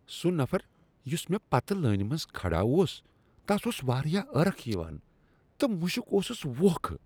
سُہ نفر یُس مےٚ پتہٕ لٲنہ منٛز کھڑا اوس، تس اوس واریاہ عرق یوان تہٕ مشک اوسس ووکھٕ۔